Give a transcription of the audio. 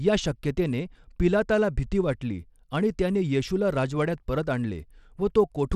या शक्यतेने पिलाताला भीती वाटली आणि त्याने येशूला राजवाड्यात परत आणले व तो कोठून